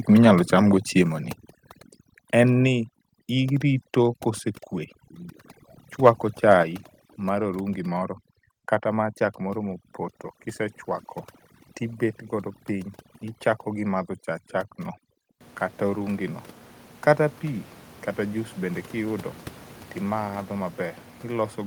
minyalo Cham go chiemo ni en ni irito kosekwee ichako chae mar orungi moro kata mar chak moro mopoto kisechwako Tibet godo piny tichamo gi madho chaa chak no kataorungi no kata pii kata juice bende timaadho maber iloso